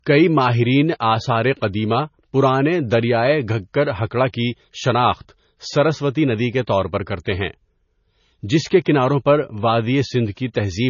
کئی ماہرین آثار قدیمہ پرانے دریائے گھگر ہکڑہ کی شناخت سرسوتی ندی کے طور پر کرتے ہیں، جس کے کناروں پر وادی سندھ کی تہذیب